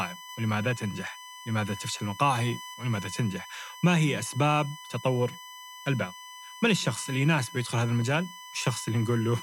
ولماذا تنجح لماذا تفشل المقاهي ولماذا تنجح ما هي أسباب تطور البعض من الشخص اللي يناسبه يدخل هذا المجال الشخص اللي نقول له